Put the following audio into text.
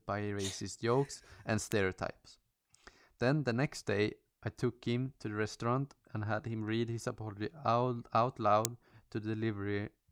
by racist jokes and stereotypes. Then the next day, I took him to the restaurant and had him read his apology out, out loud to the delivery